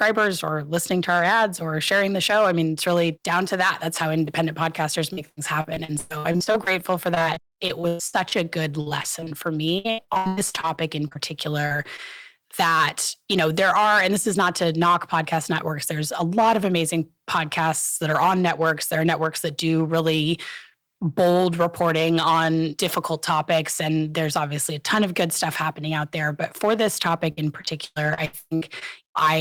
subscribers or listening to our ads or sharing the show. I mean, it's really down to that. That's how independent podcasters make things happen. And so I'm so grateful for that. It was such a good lesson for me on this topic in particular that, you know, there are, and this is not to knock podcast networks, there's a lot of amazing podcasts that are on networks. There are networks that do really bold reporting on difficult topics. And there's obviously a ton of good stuff happening out there. But for this topic in particular, I think I